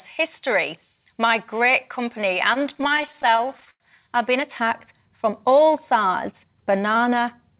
history. My great company and myself have been attacked from all sides, Banana